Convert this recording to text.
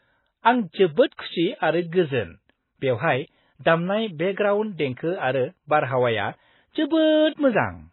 आं जोबोद खुसि आरो गोजोन, बेवहाय दामनाय बेकग्राउन्ड देंखो आरो बारहावाया जोबोद मोजां!